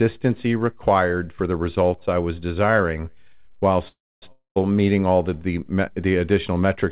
consistency required for the results I was desiring while still meeting all the, the, the additional metrics